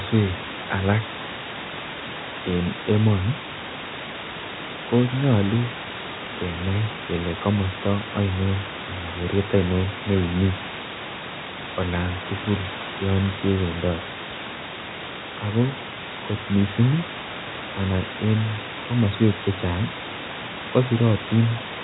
komoswek alak en emoni konyalu kenai kele komosta aino anan koret ainon neimi olan tugul yon kewendote ako kot mising' anan en komoswek chechang' kosirotin